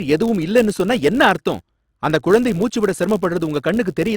எதுவும் இல்லனு சொன்னா என்ன அர்த்தம்? அந்த குழந்தை மூச்சு விட சிரமப்படுறது உங்க கண்ணுக்கு தெரியுதா